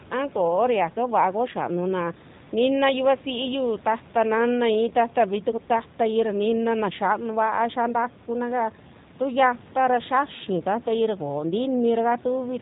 koo ra yaka vaa kua xianuna, nina yuvasiyu, tata, nanai tata vi- taku tataira nina naa xianu vaa xuaa ntakuna kaa tuxiata ra xiaxi tatai ra kontiini raka tuvitu